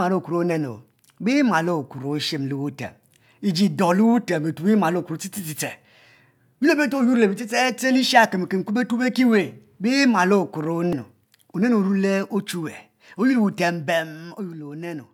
lo okuo onenu bimalo okuro oshim le wutem iji duo le wutem imalo okuo ete ete ete yuor lebi lishanyi be kuro be ki weh bimalo okumo onenu onenu omomo le ochuwue oyour yuor le wutem bam oyuoro le onenu